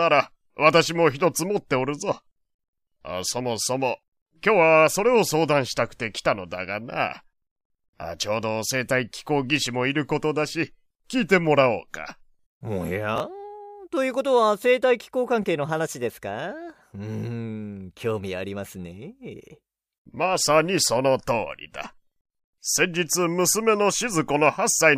なら、私も一つ持っておるぞ。あそもそも、今日はそれを相談したくて来たのだがな。あちょうど生体気候技師もいることだし、聞いてもらおうか。おやということは生体気候関係の話ですかうーん、興味ありますね。まさにその通りだ。先日娘の静子の8歳